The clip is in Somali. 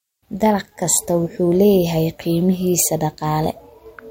Dalag kastaa wuxuu leeyahay qiimahiisa dhaqaale.